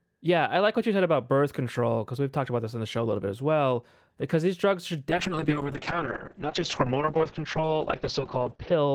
Yeah, I like what you said about birth control because we've talked about this in the show a little bit as well. Because these drugs should definitely be over the counter, not just hormonal birth control like the so-called pill,